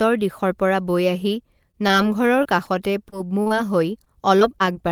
উত্তৰ দিশৰপৰা বৈ আহি নামঘৰৰ কাষতে পূৱমোৱা হৈ অলপ